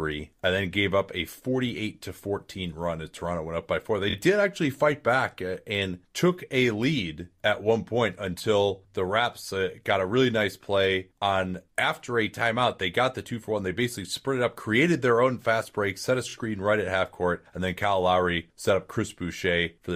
then gave up a 48 to 14 run as Toronto went up by four. They did actually fight back uh, and took a lead at one point until the Raps uh, got a really nice play on after a timeout. They got the two for one. They basically sprinted up, created their own fast break, set a screen right at half court, and then Kyle Lowry set up Chris Boucher for the